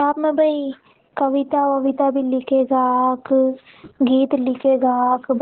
में कई कई गीत लिखेगा या